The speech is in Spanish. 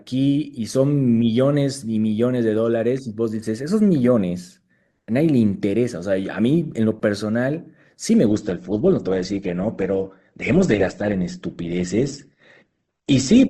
aquí y son millones y millones de dólares y vos dices, esos millones, a nadie le interesa, o sea, y a mí en lo personal sí me gusta el fútbol, no te voy a decir que no, pero dejemos de gastar en estupideces y sí,